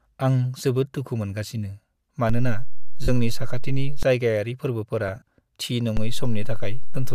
आं जोबोद दुखु मोनगासिनो, मानोना जोंनि साखाथिनि जायगायारि फोर्बोफोरा थि-नङै समनि थाखाय